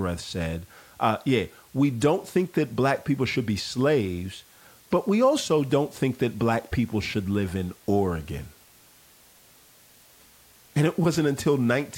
breath, said, uh, Yeah, we don't think that black people should be slaves, but we also don't think that black people should live in Oregon. And it wasn't until